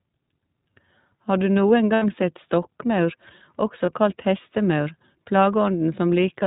Har du noen gang sett stokkmaur, også kalt hestemaur, plageånden som liker